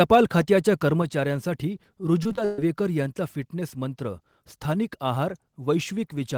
टपाल खात्याच्या कर्मचाऱ्यांसाठी ऋजुता दिवेकर यांचा फिटनेस मंत्र स्थानिक आहार, वैश्विक विचार